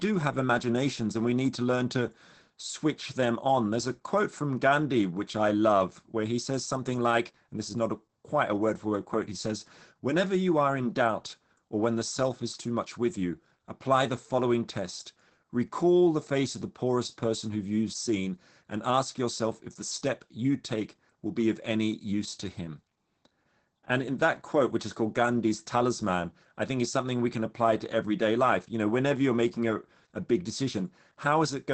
do have imaginations and we need to learn to switch them on. There's a quote from Gandhi which I love where he says something like, and this is not a, quite a word for word quote, he says, Whenever you are in doubt or when the self is too much with you, apply the following test. Recall the face of the poorest person who you've seen and ask yourself if the step you take will be of any use to him. And in that quote, which is called Gandhi's talisman, I think is something we can apply to everyday life. You know, whenever you're making a, a big decision, how is it